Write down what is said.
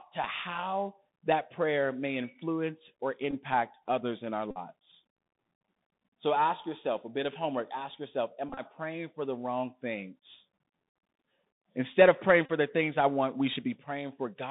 to how that prayer may influence or impact others in our lives. So ask yourself a bit of homework. Ask yourself, am I praying for the wrong things? Instead of praying for the things I want, we should be praying for